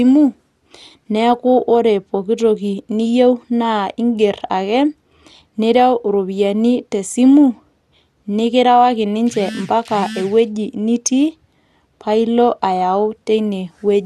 simu, neeku ore pooki toki niyieu naa iiger ake, nireu iropiyiani tesimu, nikirewaki ninche mpaka ewueji nitii. Pailo ayau teinewueji.